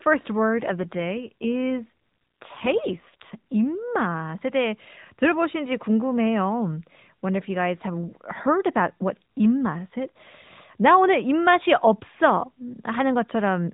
First word of the day is taste. 입맛에 대해 들어보신지 궁금해요. Wonder if you guys have heard about what 입맛을 나 오늘 입맛이 없어 하는 것처럼